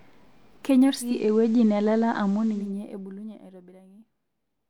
kenyor sii ewueji nelala amu ninye ebulunye aitobiraki